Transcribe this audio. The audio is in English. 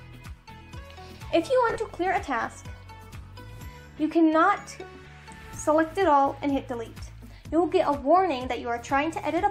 If you want to clear a task, you cannot select it all, and hit delete. You will get a warning that you are trying to edit a